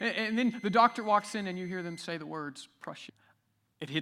and then the doctor walks in and you hear them say the words Prussian It hits